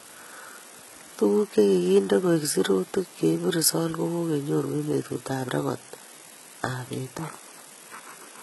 Tukuk chikiki nde koek sirutik chebu results kokenyoru eng bukut ab rekods ab betut.